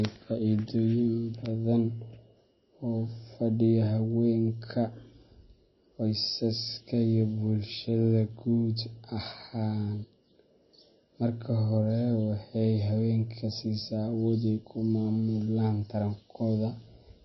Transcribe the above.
faa’iidooyin badan oo u faa’iideeya haweenka, qoysaska iyo bulshada guud ahaan. Marka hore, waxay haweenka siisaa awood ay ku maamulaan tarankooda,